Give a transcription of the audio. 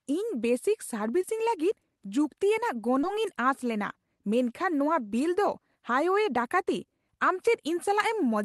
ᱤᱧ basic servicing ᱞᱟᱹᱜᱤᱫ ᱡᱩᱠᱛᱤᱭᱟᱱᱟᱜ ᱜᱚᱱᱚᱝ ᱤᱧ ᱟᱥ ᱞᱮᱱᱟ, ᱢᱮᱱᱠᱷᱟᱱ ᱱᱚᱶᱟ ᱵᱤᱞ ᱫᱚ ᱦᱟᱭᱣᱭᱮ ᱰᱟᱹᱠᱟᱹᱛᱤ ! ᱟᱢ ᱪᱮᱫ ᱤᱧ ᱥᱟᱞᱟᱜ ᱮᱢ